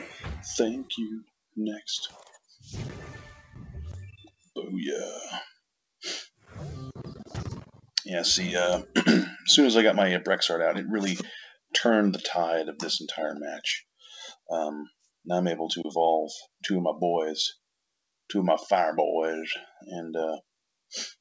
Thank you, next. Booyah. Yeah, see, uh, as soon as I got my Brexart out, it really turned the tide of this entire match. Um, now I'm able to evolve two of my boys, two of my fire boys, and uh,